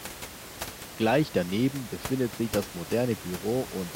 Gleich daneben befindet sich das moderne Büro- und